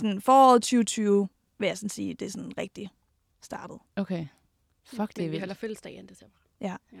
sådan foråret 2020, vil jeg sådan sige, det er sådan rigtig startet. Okay. Fuck, det er vildt. Vi holder fødselsdag i december. Ja.